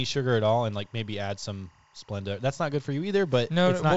sugar at all, and like maybe add some Splenda. That's not good for you either. But no, well,